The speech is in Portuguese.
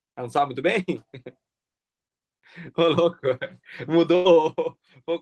Ah, Não sabe muito bem? Ô, louco. Mudou o, o